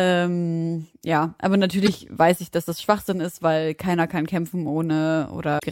Ähm, ja, aber natürlich weiß ich, dass das Schwachsinn ist, weil keiner kann kämpfen ohne oder